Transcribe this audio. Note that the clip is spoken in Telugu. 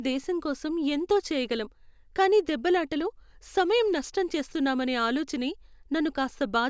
దేశంకోసం ఎంతో చెయ్యగలం కానీ దెబ్బలాటలో, సమయం నష్టం చేస్తున్నామనే ఆలోచనే నన్ను కాస్త బాధ